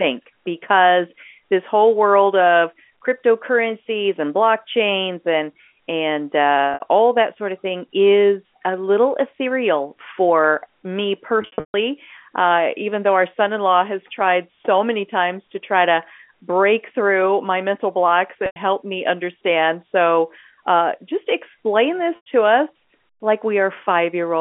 think, because this whole world of cryptocurrencies and blockchains and and uh, all that sort of thing is a little ethereal for me personally. Uh, even though our son in law has tried so many times to try to break through my mental blocks and help me understand. So uh, just explain this to us like we are five year